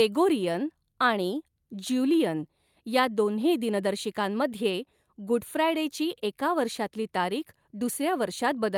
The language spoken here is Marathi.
ग्रेगोरियन आणि ज्युलियन या दोन्ही दिनदर्शिकांमध्ये गुड फ्रायडेची एका वर्षातली तारीख दुसऱ्या वर्षात